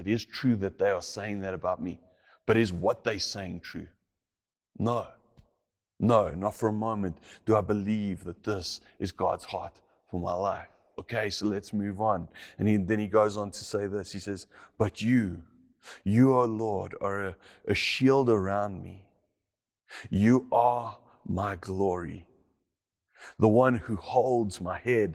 it is true that they are saying that about me. But is what they're saying true? No. No, not for a moment do I believe that this is God's heart for my life. Okay, so let's move on. And he, then he goes on to say this. He says, But you, you, O Lord, are a, a shield around me. You are my glory, the one who holds my head